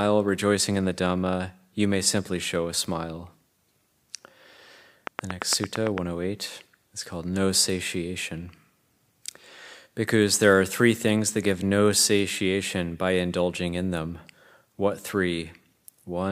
rejoicing in the Dhamma, you may simply show a smile. The next sutta, 108, is called No Satiation. Because there are three things that give no satiation by indulging in them. What three? One,